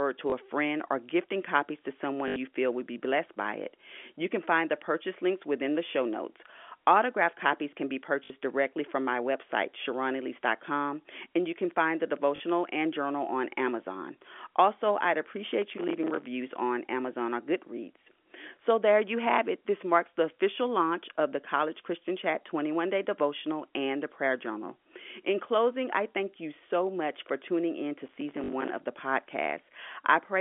word to a friend or gifting copies to someone you feel would be blessed by it. You can find the purchase links within the show notes. Autograph copies can be purchased directly from my website, sherronelise.com and you can find the devotional and journal on Amazon. Also, I'd appreciate you leaving reviews on Amazon or Goodreads. So there you have it. This marks the official launch of the College Christian Chat 21 Day Devotional and the Prayer Journal. In closing, I thank you so much for tuning in to season one of the podcast. I pray